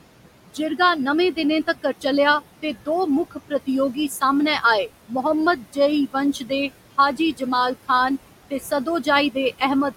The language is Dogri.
जिरगा न'में दिनें तक्कर चलेआ ते दो मुक्ख प्रतियोगी सामनै आए मोहम्मदजई वंश दे हाजी जमाल खान ते सदोजाई दे अहमद